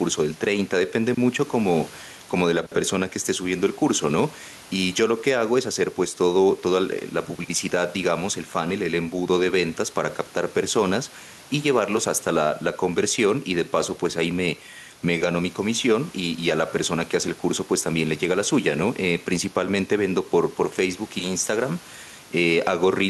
curso del treinta depende mucho como, como de la persona que esté subiendo el curso, ¿no? Y yo lo que hago es hacer pues todo, toda la la publicidad, digamos, el funnel, el embudo de ventas para captar personas y llevarlos hasta la, la conversión y de paso pues ahí me, me gano mi comisión y, y a la persona que hace el curso pues también le llega la suya, ¿no? Eh, principalmente vendo por, por Facebook e Instagram, eh, hago reels